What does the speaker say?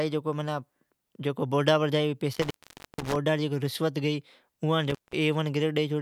کونی ائین بورڈام پیسی بورڈاڑی بڑی رشوت گیئی۔